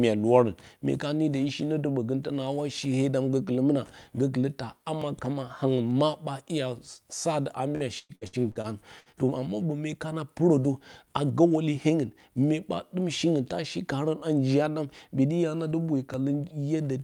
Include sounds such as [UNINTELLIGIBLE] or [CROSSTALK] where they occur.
mua luwargu mye ka nidə ishi nodə ɓogə tonawa shi hedam gokɨlə muna, go kɨlə ta ama kam a hangu ma ba iya sa amya amya shi ka she ganə ɓo mye kaa purə də agə wule hengu mye bə əum shingu da shi karə a njiya dam ɗoti ya na dɨ boyə ka lə [UNINTELLIGIBLE]